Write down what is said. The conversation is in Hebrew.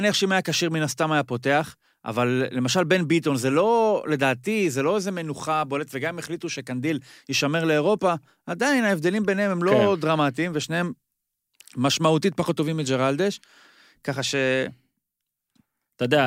מניח שאם היה כשיר מן הסתם היה פותח. אבל למשל בן ביטון, זה לא, לדעתי, זה לא איזה מנוחה בולט, וגם אם החליטו שקנדיל יישמר לאירופה, עדיין ההבדלים ביניהם הם לא כן. דרמטיים, ושניהם משמעותית פחות טובים מג'רלדש, ככה ש... אתה יודע...